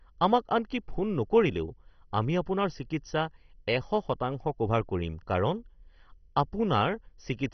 আমাক আনকি ফোন নকৰিলেও, আমি আপোনাৰ চিকিৎসা ১০০% ক'ভাৰ কৰিম কাৰণ আপোনাৰ